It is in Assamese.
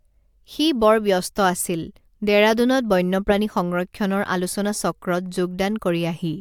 সি বৰ ব্যস্ত আছিল ডেৰাদুনত বন্যপ্ৰাণী সংৰক্ষণৰ আলোচনা চক্ৰত যোগদান কৰি আহি